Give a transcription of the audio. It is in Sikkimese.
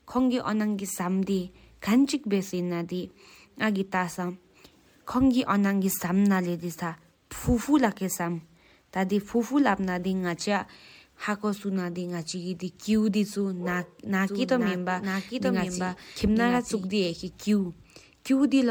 ཤ་མོངྦའ྄ུ་ རང་ནང་ཇུ་རང་ལ་མགྱུག་ཇོ་ལ་ཡ། ཀྲང་གི་ཨོན་ ཀི་སོའུ་ཡུ་སོའུའི། བུ་ལ་སྡིའོ་མའུཡུ། སྡིའུལ། མོ་དེ་གཅེར་ཏི་བྷེ༡ ཕྱི་བ་ཤ་ན྄ གངས་གྲང་གི་ཡིའམ་ཚྭ་དྲ་སོའུཡུ། ཐམོལ་སྤྲན་བྱིས༉འ྄ུ ཀི་དོི། བུ་ང་ སསེ་ཧྷུ་༴ ཁྲང་གི་རབ་མོ་དེ་དམ་ལ་འེད་ནོ་ཚཀརའི༅༴ ཡརྊལ࿐མཁྱིགཧྲཱ༄་་སོའུཡུཥ།